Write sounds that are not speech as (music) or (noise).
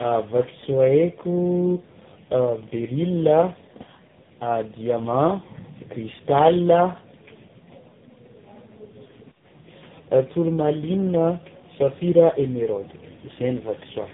Vatosoa haiko: (hesitation) béryl a, a diamant, cristal a, a tourmaline, safira, émeraude, zay ny vatosoa